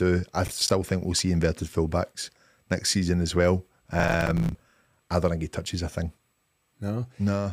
do. I still think we'll see inverted fullbacks next season as well. Um, I don't think he touches a thing. No. No.